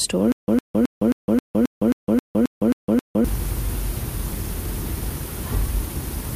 store.